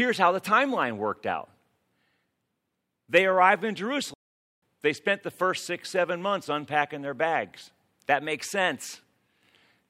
here's how the timeline worked out. They arrived in Jerusalem. They spent the first six, seven months unpacking their bags. That makes sense.